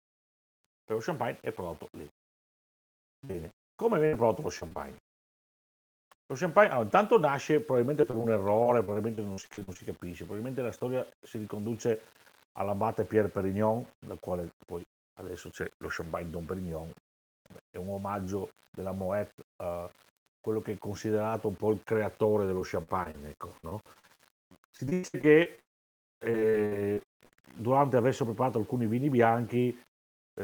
Però lo champagne è prodotto lì. Bene, come viene prodotto lo champagne? Lo champagne allora, intanto nasce probabilmente per un errore, probabilmente non si, non si capisce, probabilmente la storia si riconduce all'abate Pierre Perignon, dal quale poi adesso c'è lo champagne Don Perignon, Vabbè, è un omaggio della Moët. Uh, eh, quello che è considerato un po' il creatore dello champagne. Ecco, no? Si dice che eh, durante avesse preparato alcuni vini bianchi